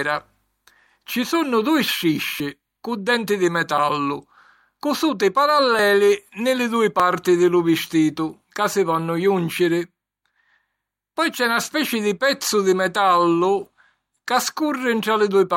ci sunnu dui strisci, cu denti di metallu, cusuti paralleli nni li dui parti di lu vistitu ca si vonnu jùnciri. Poi c'è na speci di pezzu di metallu ca scurri ntra li dui